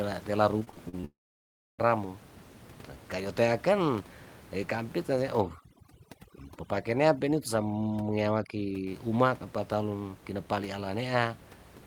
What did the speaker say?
tela tela rukut mo peramo kayo teaken ekampit saja ohh papakenea peniut sameyawaki umak apatalun kinapali alanea